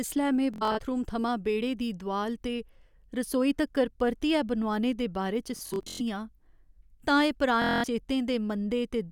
जिसलै में बाथरूम थमां बेह्ड़े दी दोआल ते रसौई तक्कर परतियै बनोआने दे बारे च सौचनी आं तां एह् पराने चेतें दे मंदे ते